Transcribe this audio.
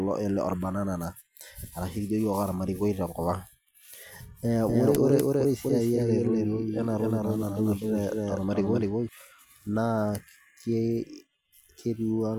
orbanana taa ashu ekijo yiok ormarikoi tenkop aang ore esiai enatoki nadou tormarikoi na ketiu